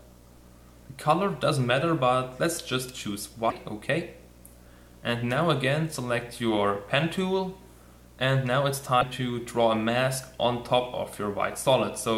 The color doesn't matter but let's just choose white, okay. And now again select your pen tool and now it's time to draw a mask on top of your white solid.